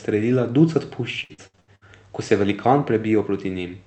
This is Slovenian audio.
izstrelila ducat puščic, ko se je velikan prebijal proti njim.